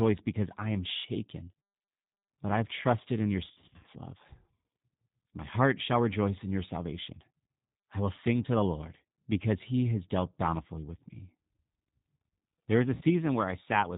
because I am shaken but I've trusted in your steadfast love. My heart shall rejoice in your salvation. I will sing to the Lord, because he has dealt bountifully with me. There was a season where I sat with